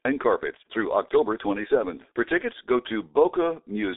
and Carpets through October 27th. For tickets, go to